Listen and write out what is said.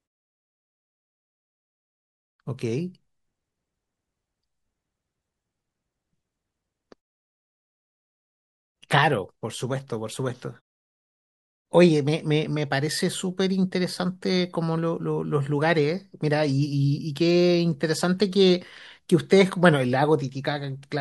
ok. Claro, por supuesto, por supuesto. Oye, me, me, me parece súper interesante como lo- lo- los lugares, mira, y, y- y qué interesante que, que ustedes, bueno, el lago Titicaca, claro,